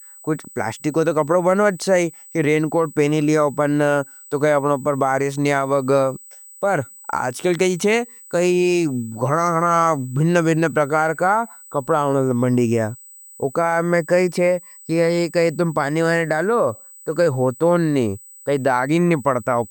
कुछ प्लास्टिकों तो कपड़ो बनवाँ चाहिए, की रेन कोड पेनी लिया उपन, तो काई अपनो पर बारिश नियावग, पर आजकर कही छे काई घणा-घणा भिन्न-भिन्न प्रकार का कपड़ा आउन बनदी गया। उका मैं कही छे काई तुम पानी वाले डालो, तो काई होतो नहीं, काई दागिन नहीं पड़ता